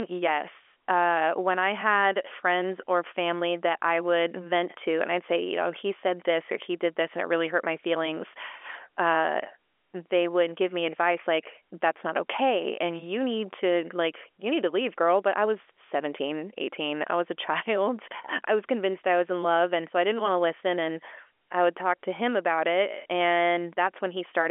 yes. Uh, when I had friends or family that I would vent to, and I'd say, you know, he said this or he did this, and it really hurt my feelings uh, they would give me advice like that's not okay and you need to like you need to leave girl but i was 17 18 i was a child i was convinced i was in love and so i didn't want to listen and i would talk to him about it and that's when he started